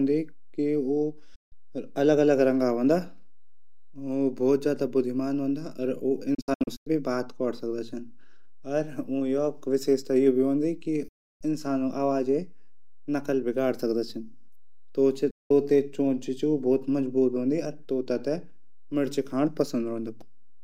हूंदी अलग अलग रंगा हूदा उ बहुत ज्यादा बुद्धिमान हूंदन ।इंसानो सै भी बात कौर दिंदा छन। और ऊंकी य विशेषता भी हूदी इंसानों आवाज नकल भी गाड सकदा छन। तोता चूंच बहुत मजबूत होंदी तोता थै मिर्च खाण पंसद हूंदू